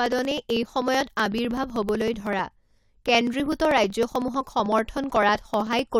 উৎপাদনে এই সময়ত আৱিৰ্ভাৱ হ'বলৈ ধৰা কেন্দ্ৰীভূত ৰাজ্যসমূহক সমৰ্থন কৰাত সহায়